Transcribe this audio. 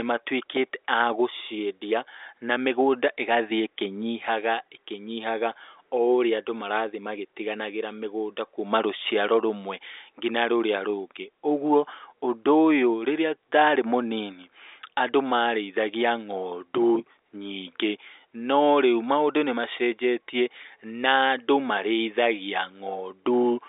nĩmatwĩkĩte agũciendia na mĩgũnda ĩgathiĩ ĩkĩnyihaga, ĩkĩnyihaga o ũrĩa andũ marathiĩ magĩtiganagĩra mĩgũnda kuma rũciaro rũmwe nginya rũrĩa rũngĩ, ũgwo ũndũ ũyũ rĩrĩa ndarĩ mũnini andũ marĩithagia ng´ondu nyingĩ, no rĩu maũndũ nĩ macenjetie , na andũ marĩithagia ng´ondu